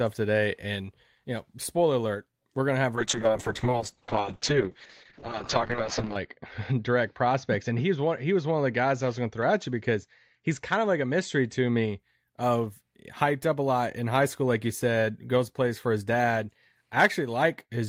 stuff today, and you know, spoiler alert, we're gonna have Richard on for tomorrow's pod too, uh, talking about some like direct prospects, and he's one, he was one of the guys I was gonna throw at you because he's kind of like a mystery to me of hyped up a lot in high school, like you said, goes plays for his dad, I actually like his